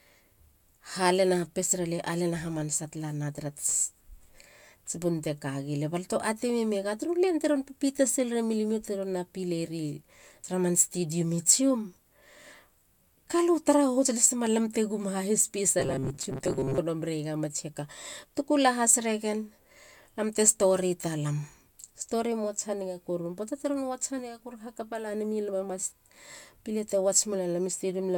halena pesar. a lie alena hamanasa tala nena tarats bun teka gilia. balto ateim. i me? Ga turu len teron pipita sil remi limio teron pileri tara man stadium i tsion. Galo tara hohots lasim alam te gum hahis pesa lami tsiom te gum gono mereiega mats hiaka. tuku lahas regen. lam te stori talam. storim. watch haniga korum. poata ti ron watch haniga koru hakapa lanami lam a mats pile te watch mula lam i stadium